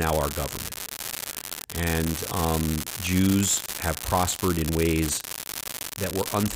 now our government. And um, Jews have prospered in ways that were